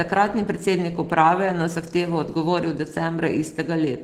Takratni predsednik uprave je na zahtevo odgovoril decembra istega